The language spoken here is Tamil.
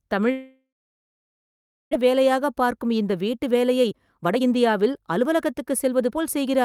தமிழகத்தில் வேலையாகப் பார்க்கும் இந்த வீட்டுவேலையை, வட இந்தியாவில் அலுவலகத்துக்குச் செல்வது போல் செய்கிறார்களே...